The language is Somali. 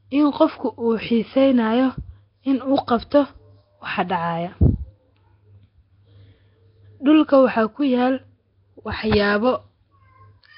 in qofka uu xisanayo in oo qabto waxa dacayo duulka waxa kuyaal waxyabo